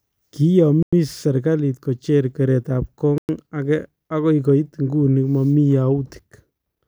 Kiyamiis serikaliit kocheer keretab kong akee ako koit inguni mamii yautiik